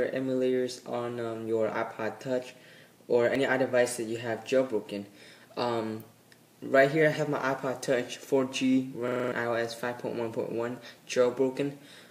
emulators on um, your iPod Touch or any other device that you have jailbroken. Um, right here I have my iPod Touch 4G running iOS 5.1.1 jailbroken.